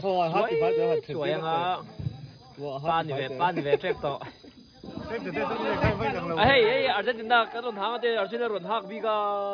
suối suối yang á. Pan về pan về trek to ấy ấy ở trên đó cái luôn hàng thì ở trên luôn hàng bị cả